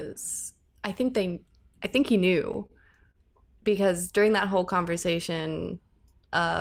is, I think they, I think he knew because during that whole conversation